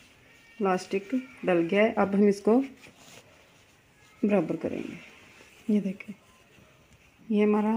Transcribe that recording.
plastic डल गया है अब हम इसको बराबर करेंगे ये देखें ये हमारा